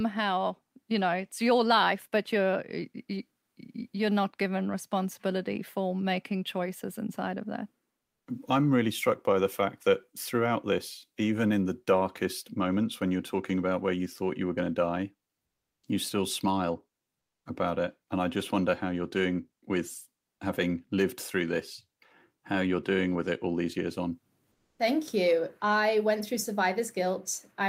somehow you know it's your life, but you're you are you're not given responsibility for making choices inside of that. I'm really struck by the fact that throughout this, even in the darkest moments when you're talking about where you thought you were going to die, you still smile about it. And I just wonder how you're doing with having lived through this, how you're doing with it all these years on. Thank you. I went through survivor's guilt, I